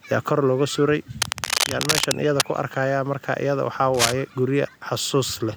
aya gor loga sura, aya mashan ayad ku argaya mashan ayadi wax waya guriya xasus lah,